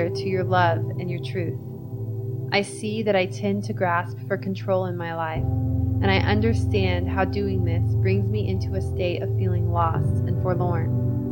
to your love and your truth. I see that I tend to grasp for control in my life, and I understand how doing this brings me into a state of feeling lost and